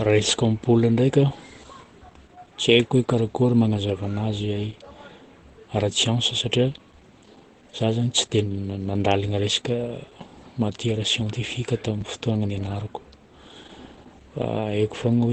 Raha resaka ampoule ndraika, tsy haiko hoe karakory magnazava ananjy ara-tsiasa satria za zagny tsy dia nandalina resaka matières scientifiques tamin'ny fotoagna niagnarako. Fa haiko fôgna hoe